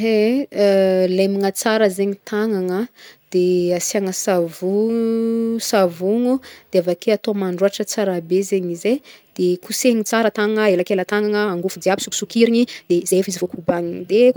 Ehe lemagna tsara zegny tagnagna, de asiagna savo savogno, de avake atao mandroàtra tsara be zegny izy e, de kosehigny tsara tagnagna, elankelan-tagnagna, angôfo jiaby sokisokirigny de zay fô izy vao kobagnigny, de